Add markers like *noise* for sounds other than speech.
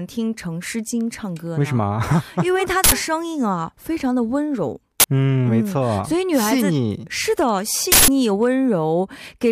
听程诗经唱歌呢？为什么？*laughs* *laughs* 因为她的声音啊非常的温柔。嗯，没错。所以女孩子是的，细腻温柔，给